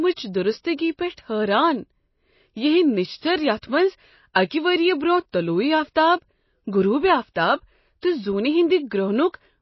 درستگی پیٹھ حیران، ہینٛدۍ نِچھتر یتھ منٛز اکہ ؤری برٛونٛہہ طلوع آفتاب، غروب آفتاب تہٕ زونہ ہٕند گرہنک